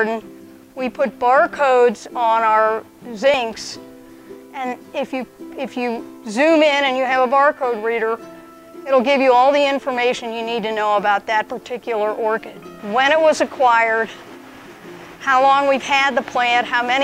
garden, we put barcodes on our zincs. And if you, if you zoom in and you have a barcode reader, it'll give you all the information you need to know about that particular orchid. When it was acquired, how long we've had the plant, how many